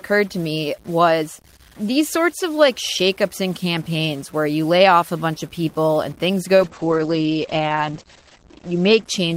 occurred to me was these sorts of like shakeups in campaigns where you lay off a bunch of people and things go poorly and you make changes